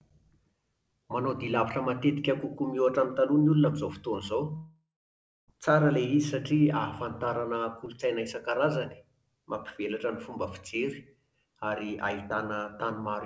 Manao dia lavitra kokoa mihoatra noho ny taloha ny olona amin'izao fotoana izao. Tsara ilay izy satria ahafantarana kolontsaina isankarazany, mampivelatra ny fomba fijery ary ahitana tany maro